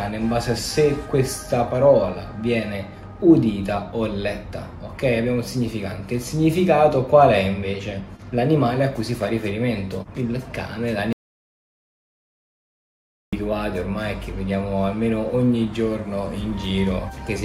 in base a se questa parola viene udita o letta ok abbiamo un significante il significato qual è invece l'animale a cui si fa riferimento il cane l'animale abituati ormai che vediamo almeno ogni giorno in giro che sia